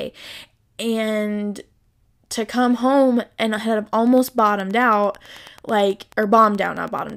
and to come home and have almost bottomed out, like, or bombed out, not bottomed